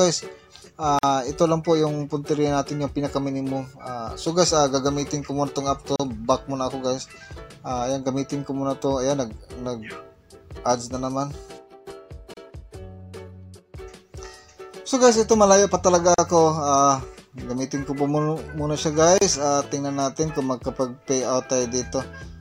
guys, uh, ito lang po yung punteriya natin yung pinaka minimum. Uh, ah, so guys, uh, gagamitin ko muna tong app to. Back muna ako guys. Uh, ayan, gamitin ko muna to. Ayan, nag, nag ads na naman. So guys, ito malayo pa talaga ako. Uh, gamitin ko po muna, muna siya guys. Uh, tingnan natin kung magkapag-payout tayo dito.